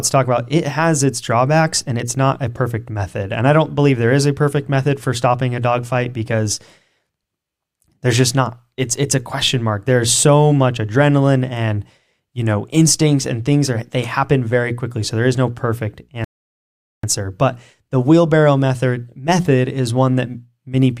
to talk about, it has its drawbacks and it's not a perfect method. And I don't believe there is a perfect method for stopping a dog fight because there's just not. It's it's a question mark. There's so much adrenaline and you know instincts and things are they happen very quickly so there is no perfect answer but the wheelbarrow method method is one that many